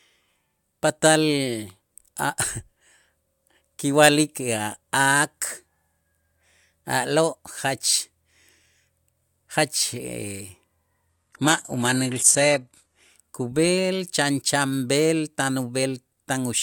patal a' kiwa'lik a' aak a'lo' jach jach ma' umanil seeb', kub'el chanchanb'el ta ub'el tan